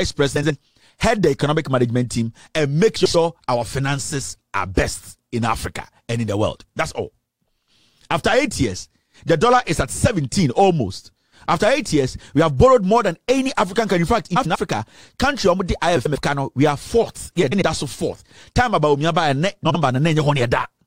president, head the economic management team, and make sure our finances are best in Africa and in the world. That's all. After eight years, the dollar is at 17 almost. After eight years, we have borrowed more than any African country. In fact, in Africa, country on the IMF cano, we are fourth. Yeni that's fourth. Time about umiaba number and then